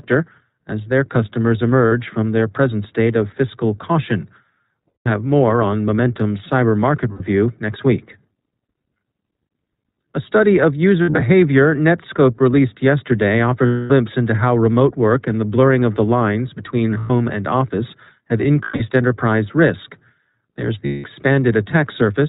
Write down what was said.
sector as their customers emerge from their present state of fiscal caution. have more on Momentum's cyber market review next week. A study of user behavior Netskope released yesterday offers glimpse into how remote work and the blurring of the lines between home and office have increased enterprise risk. There's the expanded attack surface,